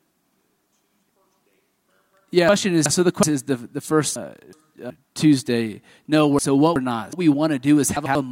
yeah, so the question is, is the, the first uh, Tuesday. No, we're not. So, what we want to do is have a